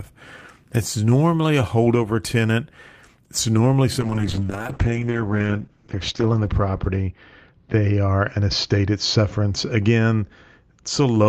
It's normally a holdover tenant. It's normally someone who's not paying their rent. They're still in the property. They are an estate at sufferance. Again, it's the